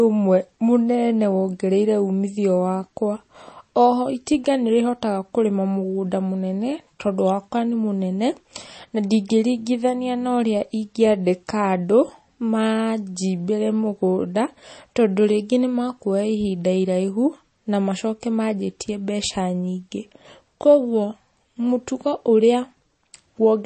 ũmwe mũnene wongereire ũmithio wakwa. O ho itinga nĩrĩhotaga kũrĩma mũgũnda mũnene, tondũ wakwa nĩ mũnene na ndĩngĩringithania na ũrĩa ingĩandĩka andũ majimbĩre mũgũnda, tondũ rĩngĩ nĩmekũoya ihinda iraihu na macoke manjĩtie mbeca nyingĩ, kogwo mũtũgo ũrĩa